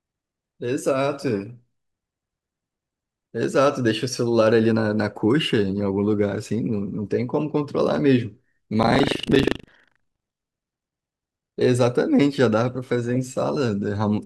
exato, exato. Deixa o celular ali na, na coxa, em algum lugar, assim, não, não tem como controlar mesmo. Mas, mesmo Exatamente, já dava para fazer em sala, derram-